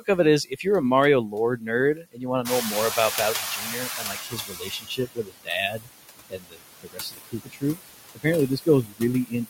of it is if you're a Mario Lord nerd and you want to know more about Bowser Jr. and like his relationship with his dad and the, the rest of the Koopa troop, apparently this goes really in